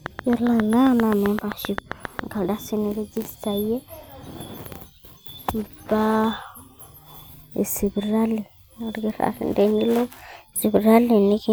Yiolo ena naa membership enkaldasi nirijistayie imbaa e sipitali orkirrari tenilo sipitali